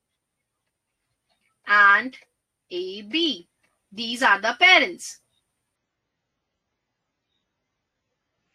and AB. These are the parents.